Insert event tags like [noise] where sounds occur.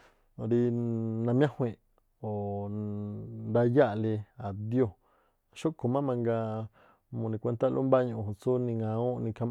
ríí namiájuii̱nꞌ o̱ [hesitation] ndayáa̱li a̱dióo̱, xúꞌkhu̱ má mangaa mu̱ꞌni̱ kuétáꞌlú mbáá ñu̱ꞌju̱n tsúú niŋawúúnꞌ